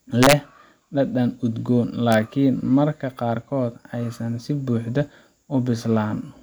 leh dhadhan udgoon, laakiin marka qaarkood aysan si buuxda u bislaan,